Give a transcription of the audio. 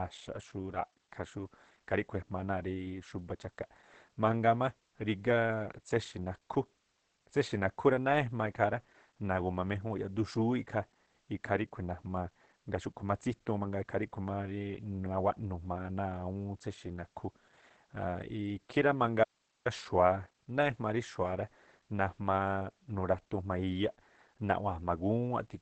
maxaꞌ, xú ra̱ꞌkha̱ꞌ xú khaa ríꞌkhui̱ ejmaa náa̱ rii xúbá chákaꞌ. Mangaa má rígá tséxi̱ nakhú, tséxi̱ nakhú náá ejmaa ikhaa rá, nagu̱ma méjúúnꞌ yaꞌdu xúwíꞌ ikhaa, ikhaa ríꞌkhui̱ najmaa ngaa̱ xúꞌkhu̱ má tsítuun mangaa ikhaa ríꞌkhu̱ má rí nawaꞌnu̱ jma̱a náa̱ awúún tséxi̱ nakhú. ikhí rá mangaa xu̱a, náá ejmaa rí xua̱ rá, najmaa nu̱ratuun jma̱a iyaꞌ, naꞌwa̱a̱n jma̱a gúwánꞌ